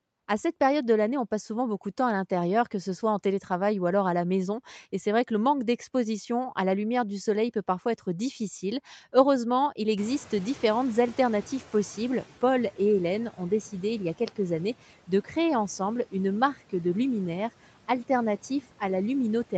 À cette période de l'année, on passe souvent beaucoup de temps à l'intérieur, que ce soit en télétravail ou alors à la maison. Et c'est vrai que le manque d'exposition à la lumière du soleil peut parfois être difficile. Heureusement, il existe différentes alternatives possibles. Paul et Hélène ont décidé il y a quelques années de créer ensemble une marque de luminaires alternatif à la luminothérapie.